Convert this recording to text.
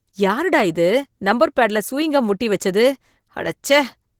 யாருடா இது நம்பர் பேடுல சூயிங் கம் ஒட்டி வச்சது, அடச்சே.